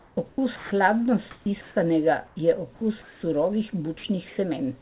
Okus hladno stiskanega je okus surovih bučnih semen.